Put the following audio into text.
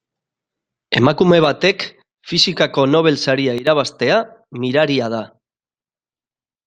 Emakume batek fisikako Nobel saria irabaztea miraria da.